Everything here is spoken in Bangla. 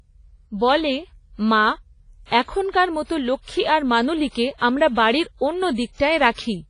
বলে, মা, এখনকার মতো লক্ষ্মী আর মানুলিকে আমরা বাড়ির অন্য দিকটায় রাখি।